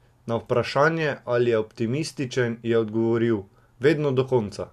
Na vprašanje, ali je optimističen, je odgovoril: "Vedno, do konca".